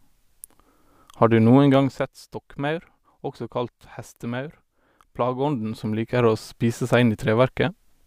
Har du noen gang sett stokkmaur, også kalt hestemaur, plageånden som liker å spise seg inn i treverket?